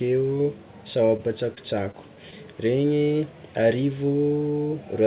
sahoaba tsakotsako, regny arivo, roa